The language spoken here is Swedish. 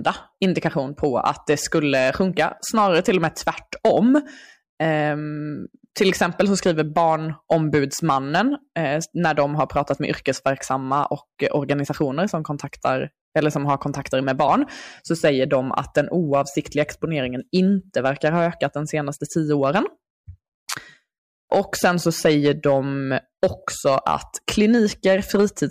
indikation på att det skulle sjunka. Snarare till och med tvärtom. Ehm, till exempel så skriver Barnombudsmannen, eh, när de har pratat med yrkesverksamma och organisationer som, kontaktar, eller som har kontakter med barn, så säger de att den oavsiktliga exponeringen inte verkar ha ökat de senaste tio åren. Och sen så säger de också att kliniker,